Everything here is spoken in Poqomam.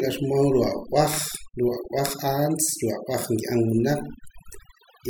ar modo ruu' ab'aj ruu' ab'aj antes ruu' ab'aj nkib'anaq winaq